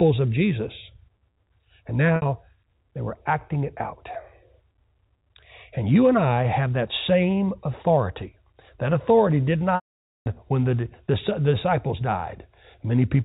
of Jesus. And now they were acting it out. And you and I have that same authority. That authority did not when the, the, the, disciples died. Many people